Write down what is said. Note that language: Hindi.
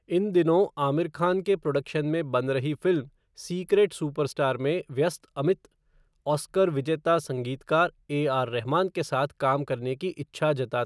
इन दिनों आमिर खान के प्रोडक्शन में बन रही फ़िल्म सीक्रेट सुपरस्टार में, व्यस्त अमित, ऑस्कर विजेता संगीतकार, ए आर रहमान के साथ काम करने की इच्छा जताते